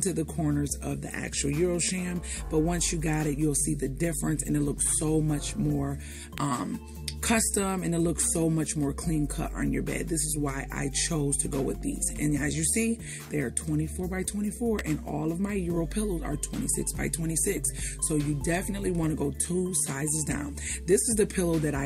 the corners of the actual Eurosham. But once you got it, you'll see the difference and it looks so much more um, custom and it looks so much more clean cut on your bed. This is why I chose to go with these. And as you see, they are 24 by 24 and all of my Euro pillows are 26 by 26. So you definitely want to go two sizes down. This is the pillow that I